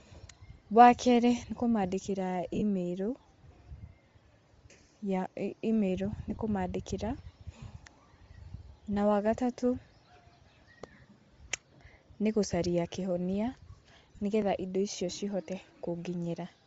Wakerĩ, nĩkũmandĩkĩra imĩrũ ya imĩrũ nĩkũmandĩkĩra. Na wagatatũ, nĩ gũcaria kĩhonia, nĩgetha indo icio cihote kũnginyĩra.